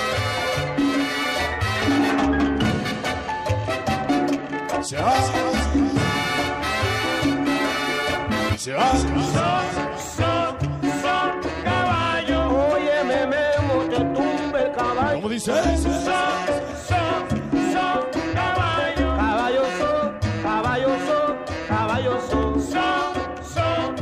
Se va, se va, se va. Son, caballo. Oye, me memo, te tumba caballo. ¿Cómo dice? Son, son, son, caballo. Caballo, son, caballo, son, caballo,